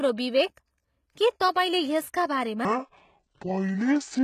विवेक! के तपाईँले यसका बारेमा पहिल्यै